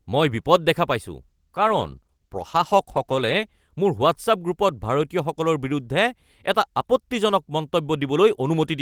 মই বিপদ দেখা পাইছোঁ কাৰণ প্ৰশাসকসকলে মোৰ হোৱাট্ছআপ গ্ৰুপত ভাৰতীয়সকলৰ বিৰুদ্ধে এটা আপত্তিজনক মন্তব্য দিবলৈ অনুমতি